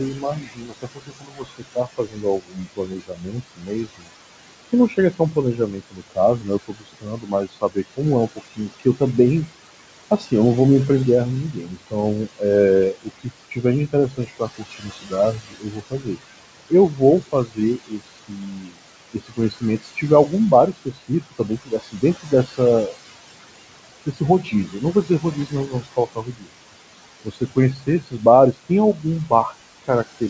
eu imagino, até porque quando você está fazendo algum planejamento mesmo, que não chega a ser um planejamento no caso, né? Eu estou buscando mais saber como é um pouquinho, porque eu também Assim, eu não vou me prender a ninguém, então é, o que f- tiver de interessante para curtir na cidade, eu vou fazer. Eu vou fazer esse esse conhecimento se tiver algum bar específico também que assim dentro dessa desse rodízio. Não vou dizer rodízio, mas vamos colocar rodízio. Você conhecer esses bares, tem algum bar característico